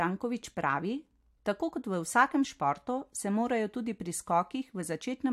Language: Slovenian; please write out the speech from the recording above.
Brankovič pravi: ''Tako kot v vsakem športu, se morajo tudi pri skokih v začetnem